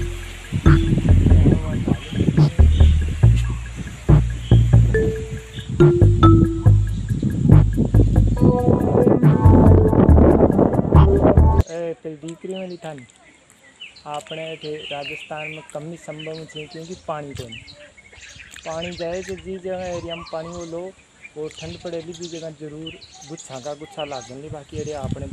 પેલી દીકરી મળી થાની આપણે રાજસ્થાનમાં કમી संभव છે ક્યોંકि पानी तो पानी जाए तो जी जगह एरिया में पानी वो लो और ठंड पड़ेगी भी जगह जरूर गुच्छा का गुच्छा लागेंगे बाकी एरिया आपने